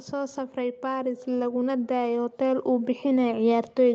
soo safray Paris laguna deggay hoteel oo uu bixinayay ciyaartoygaas.